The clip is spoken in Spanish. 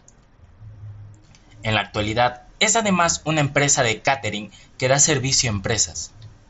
En la actualidad es además una empresa de cáterin que da servicio a empresas.